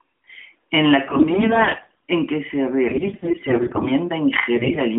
En la comida en que se realice se recomienda ingerir